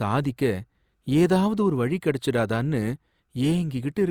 சாதிக்க ஏதாவது ஒரு வழி கிடைச்சுடாதான்னு ஏங்கிக்கிட்டு